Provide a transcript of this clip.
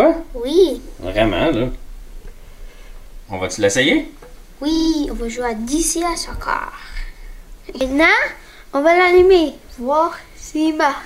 toi? Oui. Vraiment, là. On va-tu l'essayer? Oui, on va jouer à DC à soccer là, on va l'allumer, voir s'il marche.